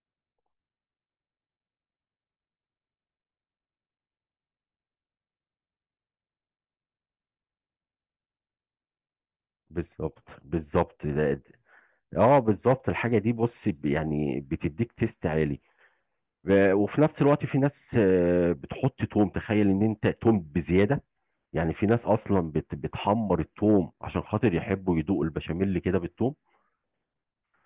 بالظبط بالظبط اه بالظبط الحاجه دي بص ب- يعني بتديك تيست عالي و- وفي نفس الوقت في ناس آه، بتحط توم تخيل ان انت توم بزياده يعني في ناس اصلا بت بتحمر التوم عشان خاطر يحبوا يدوقوا البشاميل كده بالتوم